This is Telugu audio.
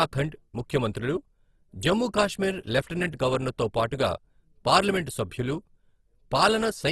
ఉత్తరాఖండ్ ముఖ్యమంత్రులు, జమ్ము కాశ్మీర్ లెఫ్టనెంట్ గవర్నర్తో పాటుగా పార్లమెంటు సభ్యులు, పాలన